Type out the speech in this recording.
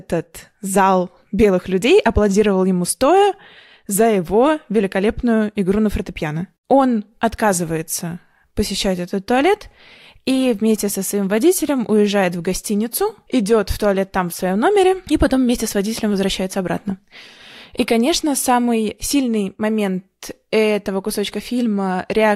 этот зал белых людей аплодировал ему стоя за его великолепную игру на фортепиано. Он отказывается посещать этот туалет и вместе со своим водителем уезжает в гостиницу, идет в туалет там в своем номере и потом вместе с водителем возвращается обратно. И, конечно, самый сильный момент этого кусочка фильма